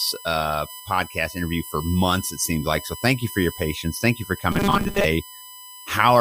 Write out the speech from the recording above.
uh, podcast interview for months, it seems like. So thank you for your patience. Thank you for coming on today. How